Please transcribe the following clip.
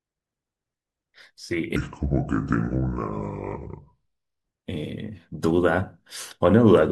Sí, es como que tengo una eh, duda, o no duda,